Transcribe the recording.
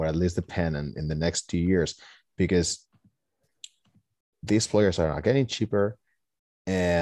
at least the pennant in the next two years because these players are not getting cheaper, and